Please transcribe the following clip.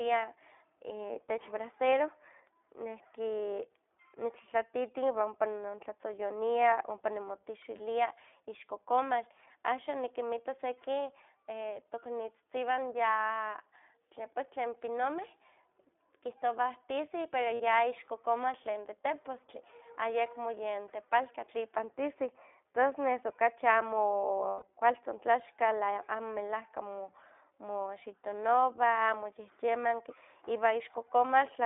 itech brasero, nehki, nitlatlatitin iwan ompa nontlatzoyonia, ompa nonmotixilia ixko komal. Axan nikinmita seki toknitztitziwan ya, pues tlen pinomeh, kihtowah tisih pero ya ixko komal tlen de tespostli, ayekmo yen tepalkatl ipan tisih, tos nes okachi amo kualtzin tlaxkal, amo melahka moxitonowa, amo yehyemanki, iwan ixko komal